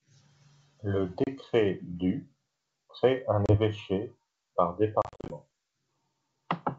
Le décret du crée un évêché par département.